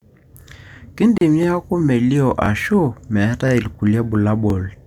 kindim niaku melio ashu metae ilkulie bulabul